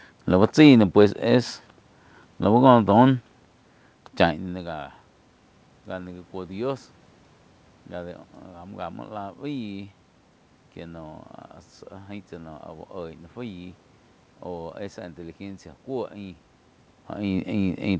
lau chái noh pues es lau ko don chá ih no gáh nih gá cuo dios gá de ga muo lah bai kie noh ain tsáh noh uh oig noh fái oh esa inteligencia oh cuo ain ba ain-ain